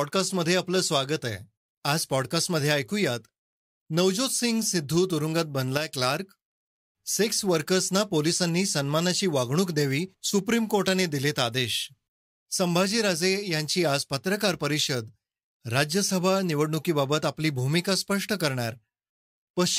पॉडकास्टमध्ये आपलं स्वागत आहे आज पॉडकास्टमध्ये ऐकूयात नवजोत सिंग सिद्धू तुरुंगात बनलाय क्लार्क सेक्स वर्कर्सना पोलिसांनी सन्मानाची वागणूक द्यावी सुप्रीम कोर्टाने दिलेत आदेश संभाजीराजे यांची आज पत्रकार परिषद राज्यसभा निवडणुकीबाबत आपली भूमिका स्पष्ट करणार पश्चिम